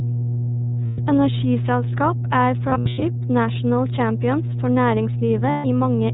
Energiselskap er flaggskip, «national champions», for næringslivet i mange